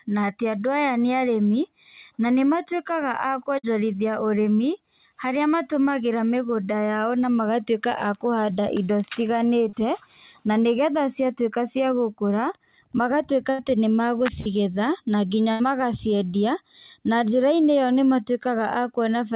na atĩ andũ aya nĩ arĩmi na nĩ matuĩkaga akuonjorithia ũrĩmi. Harĩa matũmagĩra mĩgũnda yao na magatuĩka akũhanda indo citiganĩte na nĩ getha ciatuĩka nĩ cia gukũra magatuĩka atĩ nĩ magũcigetha na nginya magaciendia. Na njĩra-inĩ ĩyo nĩ matuĩkaga akuonabainda